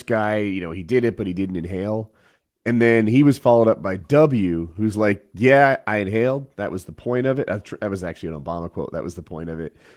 guy, you know, he did it, but he didn't inhale. And then he was followed up by W, who's like, "Yeah, I inhaled. That was the point of it. that was actually an Obama quote. That was the point of it."